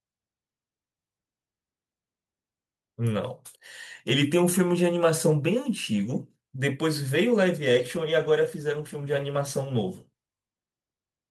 Não. Ele tem um filme de animação bem antigo, depois veio o live action e agora fizeram um filme de animação novo.